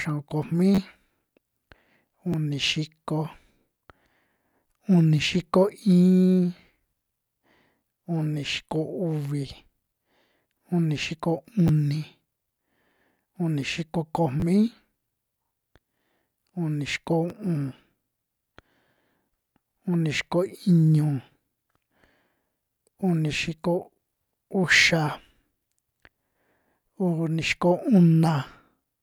xia'un komi, uni xiko, uni xiko iin, uni xiko uvi, uni xiko uni, uni xiko komi, uni xiko u'un, un ixiko iñu, uni xiko uxa. uni xiko una.